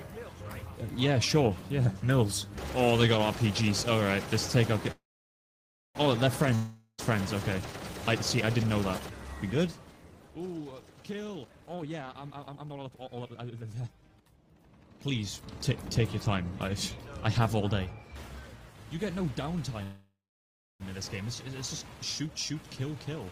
yeah, sure. Yeah, Mills. Oh, they got RPGs. All right, let's take out the... Oh, they're friends, friends. Okay. I See, I didn't know that. We good? Ooh, uh, kill! Oh, yeah, I'm, I'm, I'm not all up... All, up uh, please, take your time. I, I have all day. You get no downtime in this game. It's, it's just shoot, shoot, kill, kill.